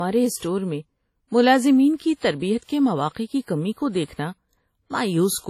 ہمارے اسٹور میں ملازمین کی تربیت کے مواقع کی کمی کو دیکھنا مایوس